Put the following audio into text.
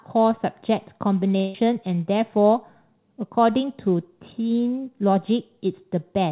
hardcore subject combination and therefore according to teen logic it's the best